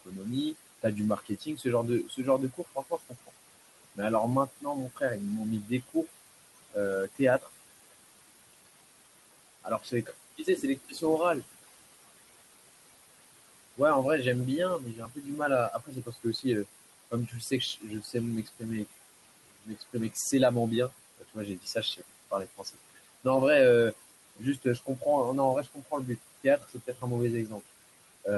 économie, tu as du marketing, ce genre de, ce genre de cours, franchement, je comprends. Mais alors maintenant, mon frère, ils m'ont mis des cours euh, théâtre. Alors, c'est comme je disais, c'est l'expression orale. Ouais, en vrai, j'aime bien, mais j'ai un peu du mal à... Après, c'est parce que aussi, euh, comme tu le sais, que je je sais m'exprimer, je m'exprime excellemment bien. Bah, tu vois, j'ai dit ça, je sais même pas parler français. Non, en vrai, euh, juste, euh, je comprends... oh Non, en vrai, je comprends le but. Théâtre, c'est peut-être un mauvais exemple.